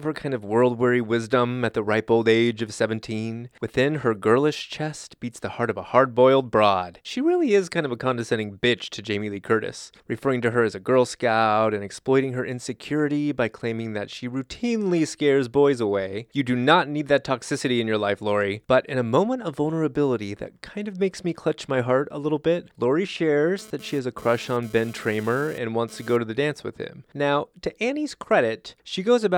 her kind of world weary wisdom at the ripe old age of 17. Within her girlish chest beats the heart of a hard boiled broad. She really is kind of a condescending bitch to Jamie Lee Curtis, referring to her as a Girl Scout and exploiting her insecurity by claiming that she routinely scares boys away. You do not need that toxicity in your life, Laurie. But in a moment of vulnerability that kind of makes me clutch my heart a little bit, Laurie shares that she has a crush on Ben Tramer and wants to go to the dance with him. Now, to Annie's credit, she goes about